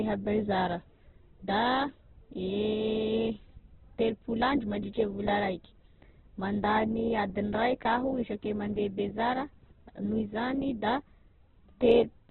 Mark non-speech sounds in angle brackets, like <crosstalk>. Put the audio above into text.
bezara, da e <hesitation> telopolo andro mandritry e vola raiky, mandany adiny raika aho isake mandeha bezara, <hesitation> noho izany da telopolo